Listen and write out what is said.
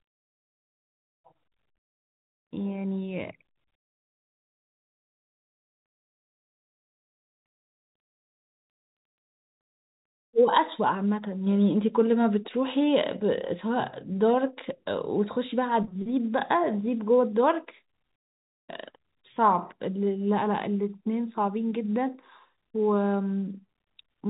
يعني هو أسوأ عامة يعني انت كل ما بتروحي ب... سواء دارك وتخشي بقى على الديب بقى الديب جوه الدارك صعب ال- لا لا الاتنين صعبين جدا وما